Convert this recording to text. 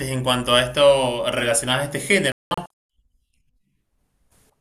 en cuanto a esto relacionadas a este género, ¿no?